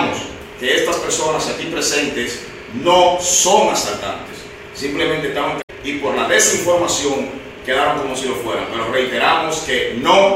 que estas personas aquí presentes no son asaltantes, simplemente estaban y por la desinformación quedaron como si lo fueran, pero reiteramos que no